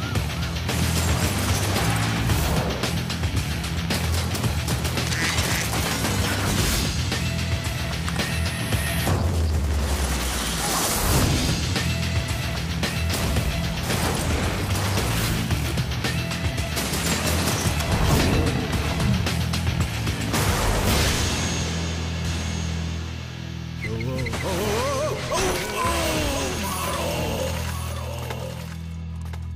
oh, oh.